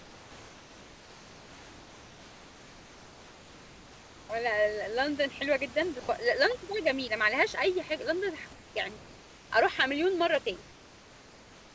لا لندن حلوة جدا بب... لا، لندن بقى جميلة ما عليهاش أي حاجة لندن ح- يعني أروحها مليون مرة تاني